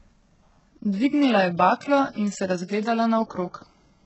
Dvignila je baklo in se razgledala naokrog.